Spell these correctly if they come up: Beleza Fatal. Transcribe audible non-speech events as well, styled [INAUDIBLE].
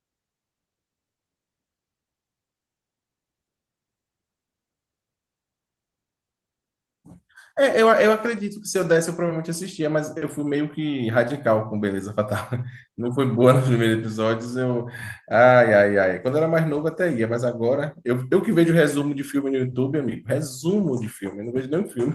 É, eu, eu acredito que se eu desse, eu provavelmente assistia, mas eu fui meio que radical com Beleza Fatal. [LAUGHS] Não foi boa nos primeiros episódios, eu... Ai, ai, ai. Quando eu era mais novo até ia, mas agora... Eu, eu que vejo resumo de filme no YouTube, amigo. Resumo de filme, eu não vejo nenhum filme.